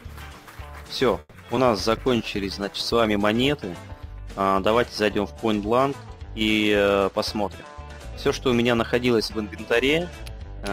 Все, у нас закончились, значит, с вами монеты. А, давайте зайдем в Point Blank и э, посмотрим. Все, что у меня находилось в инвентаре,